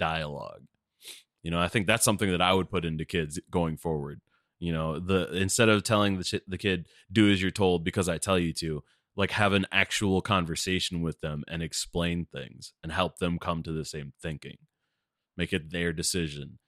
dialogue you know i think that's something that i would put into kids going forward you know the instead of telling the, the kid do as you're told because i tell you to like have an actual conversation with them and explain things and help them come to the same thinking make it their decision